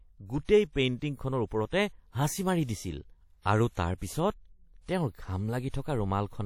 গোটেই পেইণ্টিংখনৰ ওপৰতে হাঁচি মাৰি দিছিল আৰু তাৰপিছত তেওঁৰ ঘাম লাগি থকা ৰুমালখনেৰে